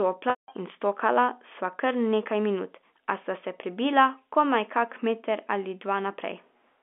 Hropla in stokala sva kar nekaj minut, a sva se prebila komaj kak meter ali dva naprej.